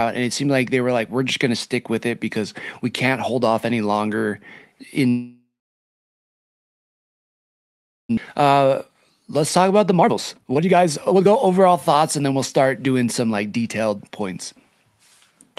out, and it seemed like they were like, we're just going to stick with it because we can't hold off any longer in Uh, let's talk about the Marvels. What do you guys? We'll go overall thoughts, and then we'll start doing some like detailed points.